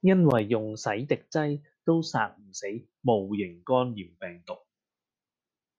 因為家用洗滌劑都殺唔死戊型肝炎病毒